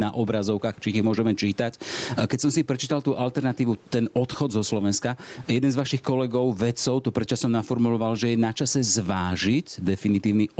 na obrazovkách, či ich môžeme čítať. Keď som si prečítal tú alternatívu, ten odchod zo Slovenska, jeden z vašich kolegov, vedcov, to predčasom naformuloval, že je na čase zvážiť definitívny